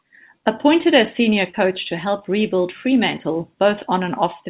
Appointed as senior coach to help rebuild Fremantle both on and off the